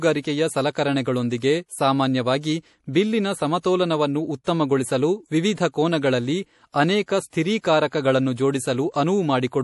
ಬಿಲ್ಲುಗಾರಿಕೆಯ ಸಲಕರಣೆಗಳೊಂದಿಗೆ ಸಾಮಾನ್ಯವಾಗಿ, ಬಿಲ್ಲಿನ ಸಮತೋಲನವನ್ನು ಉತ್ತಮಗೊಳಿಸಲು ವಿವಿಧ ಕೋನಗಳಲ್ಲಿ ಅನೇಕ ಸ್ಥಿರೀಕಾರಕಗಳನ್ನು ಜೋಡಿಸಲು ಅನುವು ಮಾಡಿಕೊಡುವ